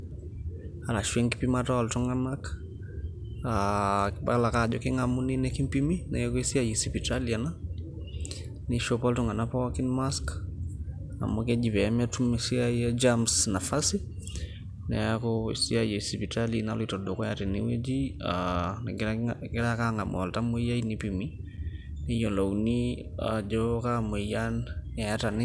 arashu enkipimata ooltunganak, aa idol ake ajo eking'amuni nikimpimi. neeku esiai esipitali ena, eishopo iltung'anak pookin mask amu keji pee metum esiai e germs nafasi, neeku esiai esipitali naloioto dukuya tene.aa egirae ake aang'amu oltamoyiai nipimi neyiolouni ajo kaa moyian eeta